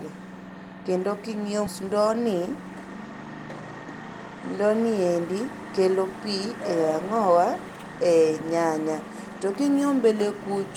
kendo king'io mos ndoo ni, endi kelo pii e ang'owa,e nyanya. To king'iyo mbele kucho